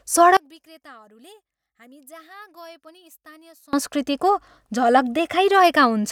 सडक विक्रेताहरूले हामी जहाँ गए पनि स्थानीय संस्कृतिको झलक देखाइरहेका